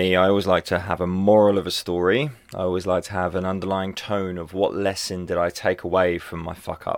me, I always like to have a moral of a story. I always like to have an underlying tone of what lesson did I take away from my fuck up